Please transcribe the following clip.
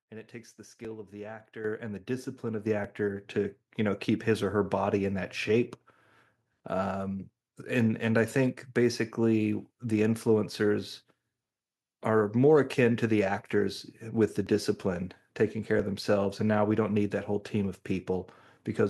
And it takes the skill of the actor and the discipline of the actor to, you know, keep his or her body in that shape. Um, and and I think basically the influencers are more akin to the actors with the discipline, taking care of themselves. And now we don't need that whole team of people because